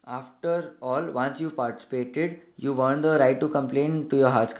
after all once you've participated you've earned the right to complain to your heart's